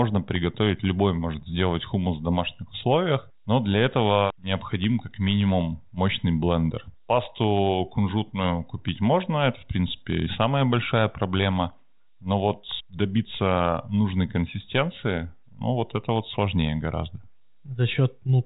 можно приготовить, любой может сделать хумус в домашних условиях, но для этого необходим как минимум мощный блендер. Пасту кунжутную купить можно, это в принципе и самая большая проблема, но вот добиться нужной консистенции, ну вот это вот сложнее гораздо. За счет нута,